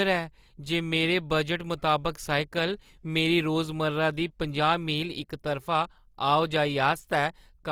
ऐ जे मेरे बजटै मताबक साइकल मेरी रोजमर्रा दी पंजाह् मील इक तरफा आओ-जाई आस्तै